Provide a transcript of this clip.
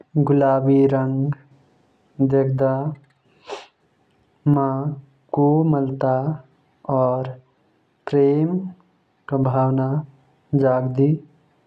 बैंगनी रंग देखदा म शाही ठाट-बाट क भावना आउंछ।